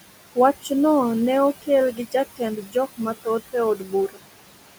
wachno ne okel gi jatend jok mathoth e od bura